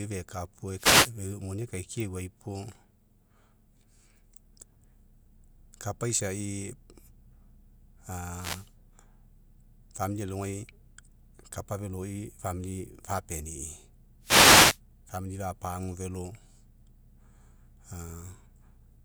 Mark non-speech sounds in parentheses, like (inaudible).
euai puo (hesitation) moni akaikia euai puo kapa isai a (unintelligible) alogai, kapa veloi (unintelligible) fapeni'i. (unintelligible) fapagu velo, (hesitation) (unintelligible)